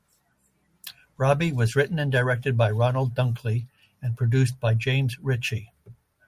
"Robbie" was written and directed by Ronald Dunkley and produced by James Ritchie.